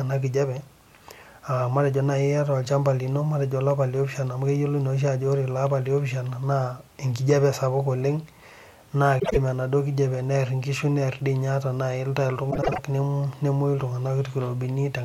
ena kijape, aa matejo naaii iata olshamba lino, matejo olapa le naapishana , amu keyiolo naa ajo kore Ilo apa le naapishana naa enkijape esapuk oleng naa keidim enaduoo kijape neerr inkishu, neer naai intake iltungana nemwayu iltungana irkirobini